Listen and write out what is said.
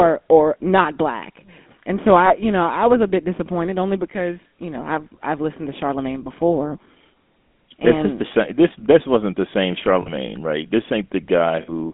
or or not black and so i you know i was a bit disappointed only because you know i've i've listened to charlemagne before and this is the same. This this wasn't the same Charlemagne, right? This ain't the guy who.